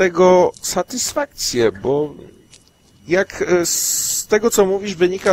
tego satysfakcję? Bo jak z tego, co mówisz, wynika,